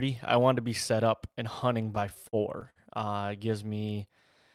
I wanted to be set up and hunting by four. Uh, it gives me,